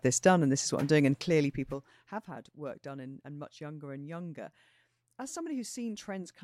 this done and this is what I'm doing and clearly people have had work done in, and much younger and younger. As somebody who's seen trends come